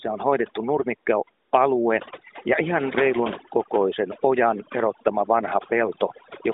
on hoidettu nurmikko alue ja ihan reilun kokoisen ojan erottama vanha pelto,